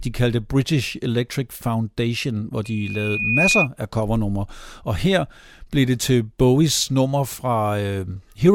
de kaldte British Electric Foundation, hvor de lavede masser af covernumre. Og her blev det til Bowies nummer fra øh,